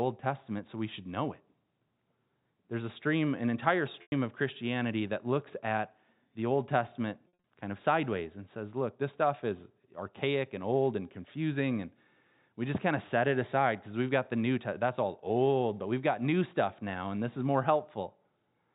Old Testament, so we should know it. There's a stream, an entire stream of Christianity that looks at the Old Testament kind of sideways and says, look, this stuff is archaic and old and confusing. And we just kind of set it aside because we've got the new, te- that's all old, but we've got new stuff now, and this is more helpful.